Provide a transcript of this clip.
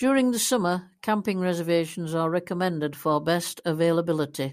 During the summer, camping reservations are recommended for best availability.